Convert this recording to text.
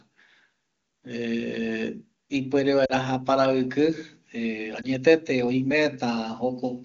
ipuer vaera aja apravɨkɨ añetëte oimeta jokope